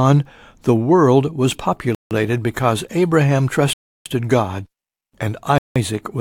on, the world was populated because Abraham trusted God and Isaac was